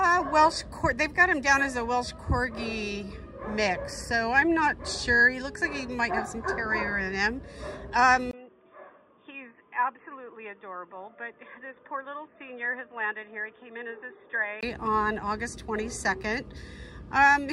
uh, Welsh, they've got him down as a Welsh Corgi mix, so I'm not sure. He looks like he might have some terrier in him. Um, He's absolutely adorable, but this poor little senior has landed here. He came in as a stray on August 22nd. Um,